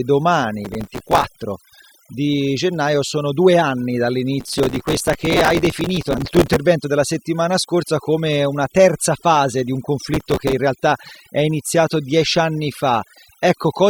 domani, 24 di gennaio sono due anni dall'inizio di questa che hai definito nel tuo intervento della settimana scorsa come una terza fase di un conflitto che in realtà è iniziato dieci anni fa. Ecco, cosa